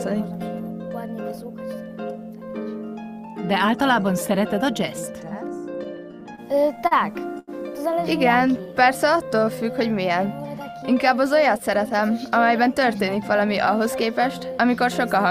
De általában szereted a jazzt? Tak. Igen, persze attól függ, hogy milyen. Inkább az olyat szeretem, amelyben történik valami ahhoz képest, amikor sok a